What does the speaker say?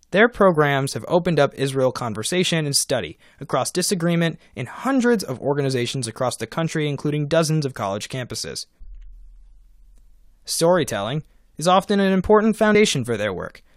Their programs have opened up Israel conversation and study across disagreement in hundreds of organizations across the country, including dozens of college campuses. Storytelling is often an important foundation for their work,